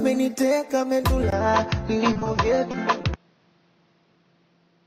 meniteka medula, nilivo vyetu